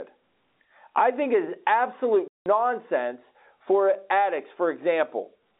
I think it is absolute nonsense for addicts, for example,